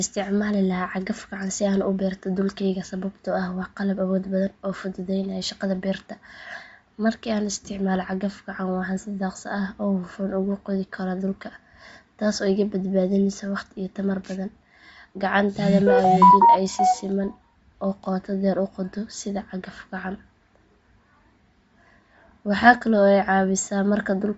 isticmaali lahaa cagaf-gacan si aan u beerato dhulkayga sababtoo ah waa qalab awood badan oo fududaynaya shaqada beerta. Markii aan isticmaalo cagaf-gacan waxaan si dhakhso ah oo hufan ugu qodi karaa dhulka, taas oo iga badbaadinaysa waqti iyo tamar badan. Gacantaada ma awoodo in ay si siman oo qoto dheer u qoddo sida cagaf-gacan. Waxa kale oo ay caawisaa marka dhulku